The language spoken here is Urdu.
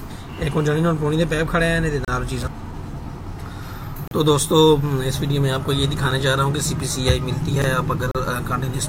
نے کھڑا ہے تو دوستو اس ویڈیو میں آپ کو یہ دکھانے چاہ رہا ہوں کہ سی پی سی آئی ملتی ہے آپ اگر کنٹینیوسلی